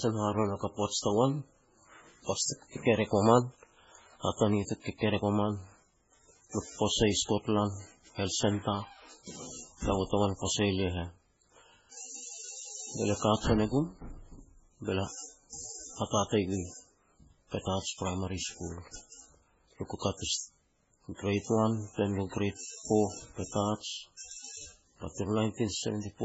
haharoi ne nouk poaj tagoan. Poaj tuku kekerek ua man hatani tuk kekerek ua man luk posei i Skotlan Health Centre, kaua tagoan posei e lia heh, be lia kajen e gum be lia hatatei gui Petats Primary School. Luku kat Grade one tuan nu Grade 4 Petats, ba turu Nineteen Seventy-four,